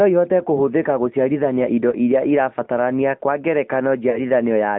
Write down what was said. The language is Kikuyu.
Noĩhote kũhũthĩka gũciarithania indo iria ĩrabatarania Kwa ngerekano njiarithanio ya